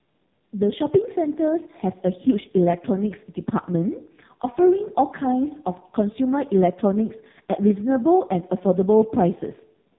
the shopping centres has a huge Electronics Department offering all kinds of consumer electronics at reasonable and affordable prices